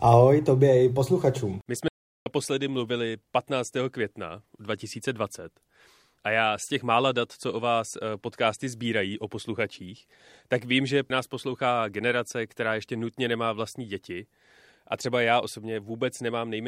Ahoj tobě i posluchačům. My jsme naposledy mluvili 15. května 2020. A já z těch mála dat, co o vás eh, podcasty sbírají, o posluchačích, tak vím, že nás poslouchá generace, která ještě nutně nemá vlastní děti. A třeba já osobně vůbec nemám